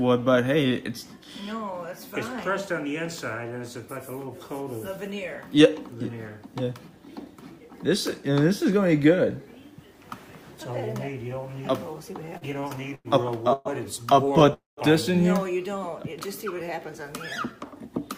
wood, but hey, it's. No, that's fine. It's pressed on the inside, and it's like a little coat of. The veneer. Yeah. Veneer. Yeah. This this is gonna be good you need. You don't need, we see what you don't need real I'll- wood. It's put this in here. No, you don't. You just see what happens on here.